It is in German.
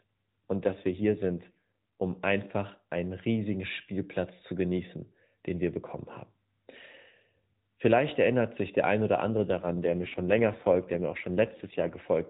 und dass wir hier sind, um einfach einen riesigen Spielplatz zu genießen, den wir bekommen haben. Vielleicht erinnert sich der ein oder andere daran, der mir schon länger folgt, der mir auch schon letztes Jahr gefolgt